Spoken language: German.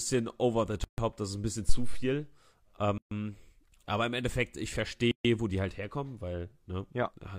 bisschen over the top, das ist ein bisschen zu viel. Ähm, aber im Endeffekt, ich verstehe, wo die halt herkommen, weil ne, ja.